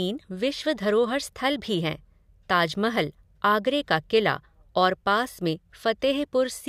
तीन विश्व धरोहर स्थल भी हैंः ताजमहल, आगरे का किला और पास में फ़तेहपुर